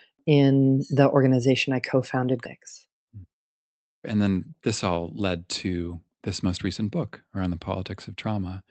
in the organization I co founded Somatics. Mm. And then this all led to this most recent book around the politics of trauma,